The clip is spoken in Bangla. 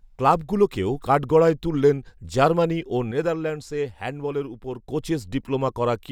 ক্লাবগুলোকেও কাঠড়গায় তুললেন জার্মানি ও নেদারল্যান্ডসে হ্যান্ডবলের ওপর কোচেস ডিপ্লোমা করা